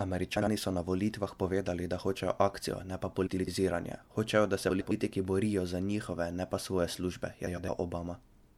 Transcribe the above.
Američani so na volitvah povedali, da hočejo akcijo, ne pa politiziranje, hočejo, da se politiki borijo za njihove, ne pa svoje službe, je dejal Obama.